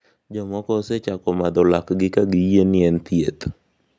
Jomoko osechako madho lakgi ka giyie ni en thieth